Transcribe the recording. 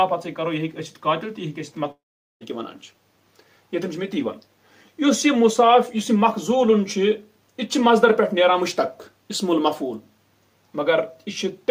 مطابقت سے کرو یہ ایک قاتل تہ ایک مقتول متعلق ونان چھ یتن چھ مے تی ون اس یہ مصاف اس مخزول چھ یہ مصدر پہ نیران مشتق اسم المفعول مگر اس چھ